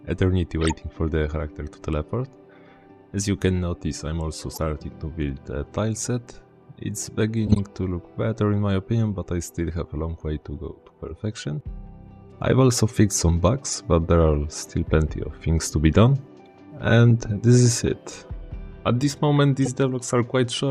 eternity waiting for the character to teleport. As you can notice, I'm also starting to build a tile set. It's beginning to look better in my opinion, but I still have a long way to go to perfection. I've also fixed some bugs, but there are still plenty of things to be done. And this is it. At this moment these devlogs are quite short